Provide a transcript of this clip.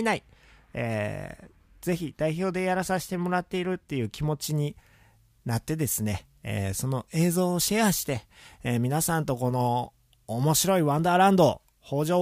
ない、えー、ぜひ代表でやらさせてもらっているっていう気持ちになってですね、えー、その映像をシェアして、えー、皆さんとこの面白いワンダーランド北条